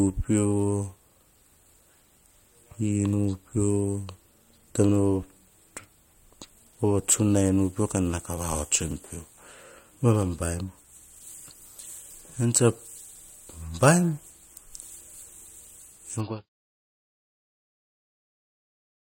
pio, inu pio, kano vots tsu naim u pio, kan nao ka vahots pio. Baim a baim, ean tsa baim, an goa tsa an kora pio ta